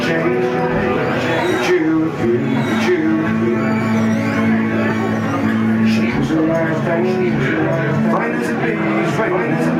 the price you pay for the chain that you refuse. She was the last thing, fine as a